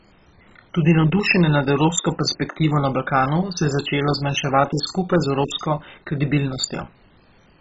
Tudi navdušenje nad evropsko perspektivo na Balkanu se je začelo zmanjševati skupaj z evropsko kredibilnostjo.